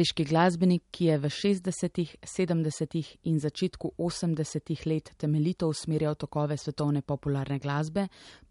glasbenik, ki je v šestdesetih, sedemdesetih in začetku osemdesetih let temeljito usmerjal tokove svetovne popularne glasbe,